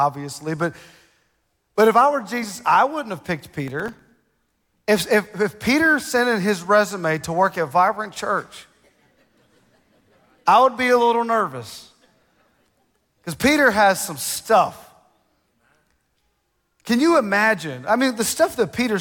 obviously. But, but if I were Jesus, I wouldn't have picked Peter. If, if, if Peter sent in his resume to work at Vibrant Church, I would be a little nervous because Peter has some stuff. Can you imagine? I mean, the stuff that Peter